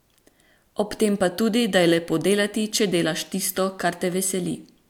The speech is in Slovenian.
Ob tem pa tudi, da je lepo delati, če delaš tisto, kar te veseli.